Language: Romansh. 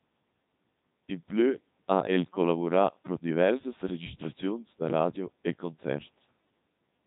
Implü ha el collavurà pro diversas registraziuns da radio e concerts.